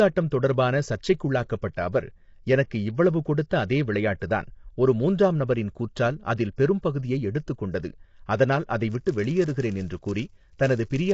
சூதாட்டம் தொடர்பான சர்ச்சைக்குள்ளாக்கப்பட்ட அவர், 'எனக்கு இவ்வளவு கொடுத்த அதே விளையாட்டுதான், ஒரு மூன்றாம் நபரின் கூற்றால் அதில் பெரும் பகுதியை எடுத்துக் கொண்டது, அதனால் அதைவிட்டு வெளியேறுகிறேன்' என்று கூறி தனது